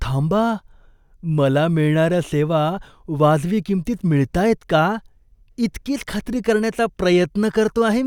थांबा, मला मिळणाऱ्या सेवा वाजवी किंमतीत मिळतायत का, इतकीच खात्री करण्याचा प्रयत्न करतो आहे